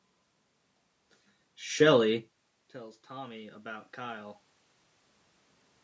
Shelly tells Tommy about Kyle.